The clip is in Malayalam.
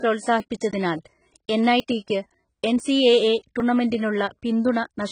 പ്രോത്സാഹിപ്പിച്ചതിനാൽ എൻഐടിക്ക് എൻസിഎഎ ടൂർണമെന്റിനുള്ള പിന്തുണ